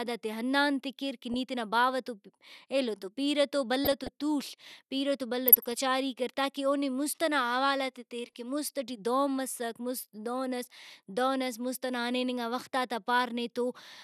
اولاداتے ہنا انتے کیر کہ نی تینا باوہ تو ایلو تو پیرہ تو بلہ تو تول پیرہ تو بلہ تو کچاری کر تاکہ اونے مُست ئنا احوالاتے تیر کہ مُست ٹی دہن مسک مُست دہن اس دہن اس مُست ئنا ہنینگا وختاتا پار نیتو